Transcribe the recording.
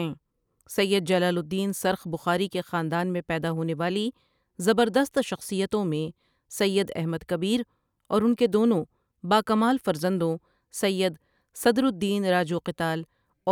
ہیں سید جلال الدین سرخ بخاری کے خاندان میں پیدا ہونے والی زبردست شخصیتوں میں سید احمد کبیر اور ان کے دونوں با کمال فرزندوں سید صدرالدین راجو قتال